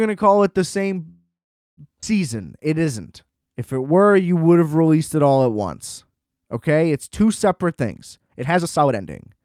going to call it the same season, it isn't. If it were, you would have released it all at once. Okay? It's two separate things. It has a solid ending.